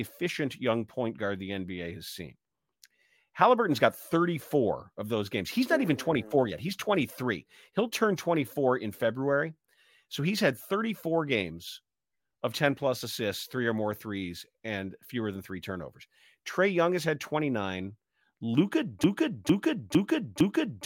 efficient young point guard the NBA has seen. Halliburton's got 34 of those games. He's not even mm. 24 yet. He's 23. He'll turn 24 in February. So he's had 34 games of 10 plus assists, three or more threes, and fewer than three turnovers. Trae Young has had 29. Luka Doncic